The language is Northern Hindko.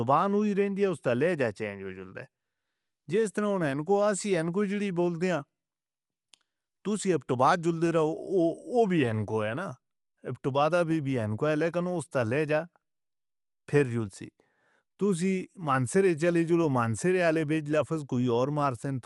زبان ہوئی رہندی ہے، اس تے لے جا چینج ہو جاندی ہے۔ جس طرح انکو اسی انکو جڑی بولدے ہیں، تُسی اب توبہ جُل دے رہو، وہ بھی انکو ہے نا، اب توبہ دا بھی بھی انکو ہے، لیکن اس تے لے جا پھر جُل سی۔ تُسی منسرے چلے جولو منسرے آلے بیچ لفظ کوئی اور مارسن